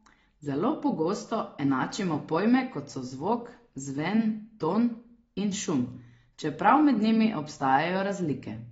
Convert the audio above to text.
Zelo pogosto enačimo pojme, kot so zvok, zven, ton in šum, čeprav med njimi obstajajo razlike.